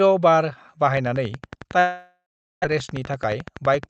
बार बाहायनानै रेसनि थाखाय बाइकफोरखौ